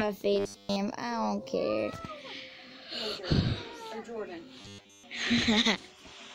my face cam. I don't care. I'm Jordan.